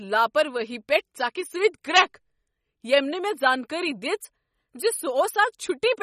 لاپروٲہی پیٹھ ژکھِ سۭتۍ گرٛکھ ییٚمہ نہٕ مےٚ زانکٲری دژ ز سہ اوس از چھٹی